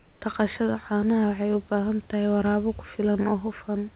Dhaqashada caanaha waxay u baahan tahay waraab ku filan oo hufan.